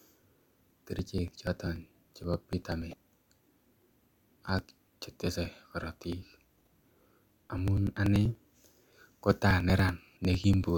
kerichek choton chebo pitamin ak Che tese korotik amun ane kotakoaneran nekim